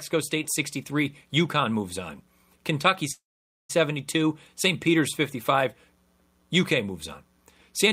Mexico State 63, UConn moves on. Kentucky 72, St. Peter's 55, UK moves on. San